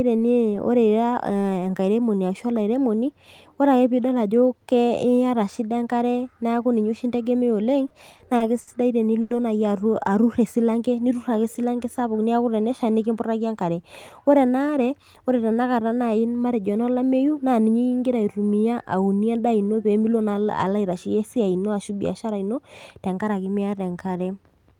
teni ore ira eh enkairemoni ashu olairemoni ore ake piidol ajo kee iyata shida enkare naaku ninye oshi integemea oleng naa kesidai tenilo naaji atu aturr esilanke niturr ake esilanke sapuk niaku tenesha nikimputaki enkare ore ena are ore naai matejo enolameyu naa ninye iyie ingira aunie endaa ino pee milo naal alo aitasheyie esiai ino ashu biashara ino tenkaraki miata enkare.